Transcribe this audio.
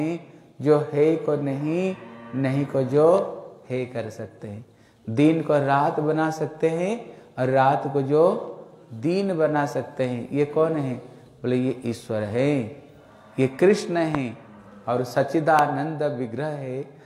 जो है को नहीं नहीं को जो है कर सकते हैं दिन को रात बना सकते हैं और रात को जो दिन बना सकते हैं ये कौन है बोले ये ईश्वर है ये कृष्ण है और सचिदानंद विग्रह है